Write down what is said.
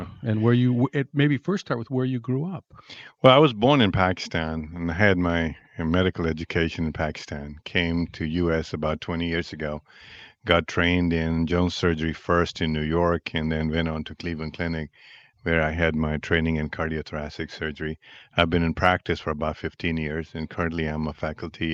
and where you maybe first start with where you grew up. Well, I was born in Pakistan and I had my uh, medical education in Pakistan. Came to U.S. about 20 years ago. Got trained in general surgery first in New York, and then went on to Cleveland Clinic, where I had my training in cardiothoracic surgery. I've been in practice for about 15 years, and currently I'm a faculty